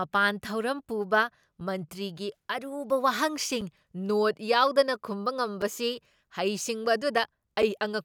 ꯃꯄꯥꯟ ꯊꯧꯔꯝ ꯄꯨꯕ ꯃꯟꯇ꯭ꯔꯤꯒꯤ ꯑꯔꯨꯕ ꯋꯥꯍꯪꯁꯤꯡ ꯅꯣꯠ ꯌꯥꯎꯗꯅ ꯈꯨꯝꯕ ꯉꯝꯕꯁꯤ ꯍꯩꯁꯤꯡꯕ ꯑꯗꯨꯗ ꯑꯩ ꯑꯉꯛꯄ